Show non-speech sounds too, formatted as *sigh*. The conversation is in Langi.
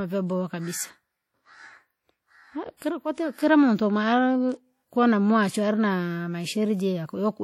vyabowa kabisa, kira kutie kira muntu *unintelligible* koo namwachwa alina maisha yari jiyako yo-